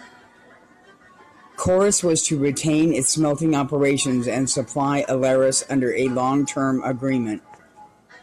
Corus was to retain its smelting operations and supply Aleris under a long-term agreement.